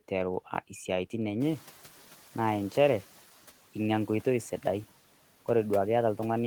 neiteru isiaitin enye, naa enchere ina enkoitoi sidai, Kore duake iata oltungani